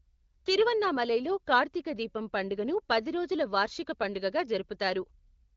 తిరువన్నామలైలో కార్తీక దీపం పండుగను పది రోజుల వార్షిక పండగగా జరుపుతారు.